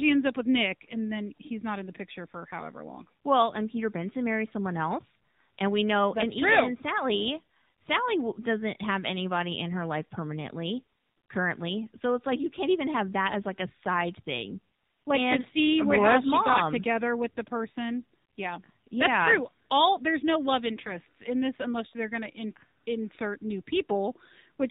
she ends up with Nick, and then he's not in the picture for however long. Well, and Peter Benson marries someone else, and we know, That's and true. even Sally, Sally doesn't have anybody in her life permanently currently, so it's like you can't even have that as like a side thing, like and to see where how she mom. got together with the person. Yeah, yeah, that's true. All there's no love interests in this unless they're going to in, insert new people. Which,